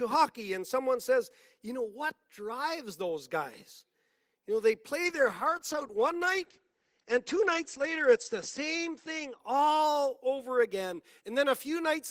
to hockey, and someone says, You know, what drives those guys? You know, they play their hearts out one night, and two nights later, it's the same thing all over again. And then a few nights